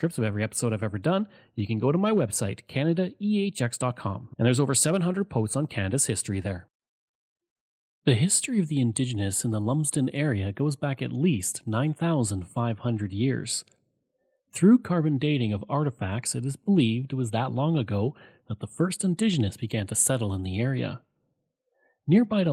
of every episode I've ever done, you can go to my website, CanadaEHX.com, and there's over 700 posts on Canada's history there. The history of the Indigenous in the Lumsden area goes back at least 9,500 years. Through carbon dating of artifacts, it is believed it was that long ago that the first Indigenous began to settle in the area. Nearby to